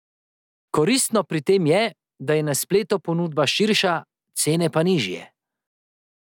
Koristno pri tem je, da je na spletu ponudba širša, cene pa nižje.